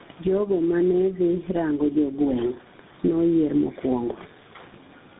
Jogo ma ne dhi rango jogweng' noyier mokwongo.